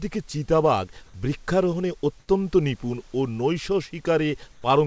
চিতাবাঘ, বৃক্ষারোহণে, অত্যন্ত নিপুণ, ও নৈশশিকারে